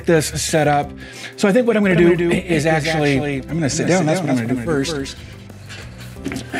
this set up. So I think what I'm going to do is actually I'm going to sit down. That's what I'm going to do first.